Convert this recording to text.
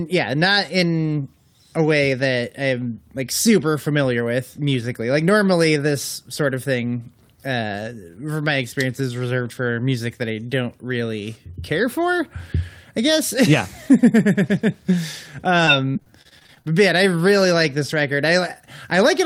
yeah, not in a way that I'm like super familiar with musically. Like normally, this sort of thing, uh, from my experience, is reserved for music that I don't really care for. I guess. Yeah. um, but man, I really like this record. I I like it